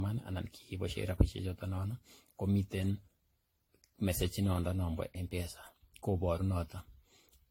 iman anan kigeboishen rabishek choton non komiten message inondon nombo M-Pesa koboru noton.